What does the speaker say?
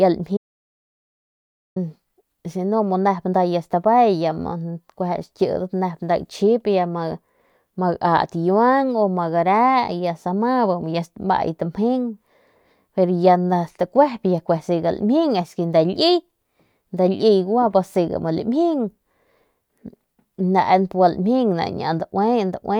lamjin u si nu ya nda nep stabay kueje xikidat nep gambiaky ma gat kiuang ver nep ma gare bi mu ya stamay biu tamjeng pero kun nda ya stakuep ya nda siga lamjing y nda ki